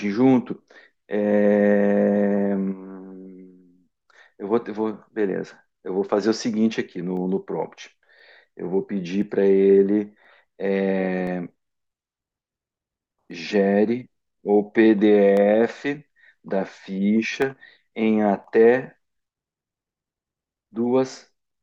junto. É, hum, Eu vou, eu vou, beleza. Eu vou fazer o seguinte aqui no, no prompt. Eu vou pedir para ele. é, gere o PDF da ficha em até duas